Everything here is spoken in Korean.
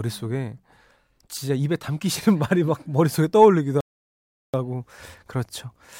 머릿속에 진짜 입에 담기 싫은 말이 막 머릿속에 떠올리기도 하고 그렇죠.